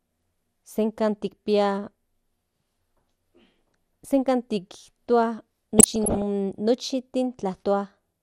senka kinpia senka tlajtua nochi tlen tiktua